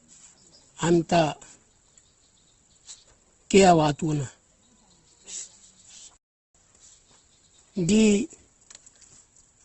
amta ke awa atuna di